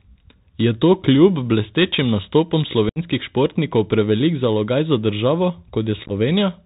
Je to kljub blestečim nastopom slovenskih športnikov prevelik zalogaj za državo, kot je Slovenija?